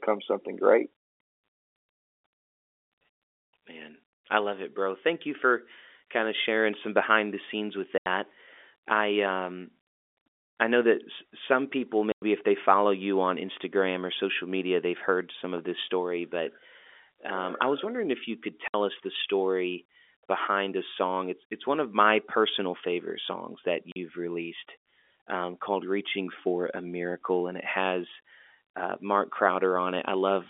become something great. Man, I love it, bro. Thank you for kind of sharing some behind the scenes with that. I um I know that some people maybe if they follow you on Instagram or social media, they've heard some of this story, but um, I was wondering if you could tell us the story behind a song. It's it's one of my personal favorite songs that you've released um, called "Reaching for a Miracle," and it has uh, Mark Crowder on it. I love